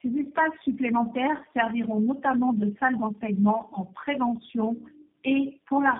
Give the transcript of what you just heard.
Ces espaces supplémentaires serviront notamment de salle d'enseignement en prévention et pour la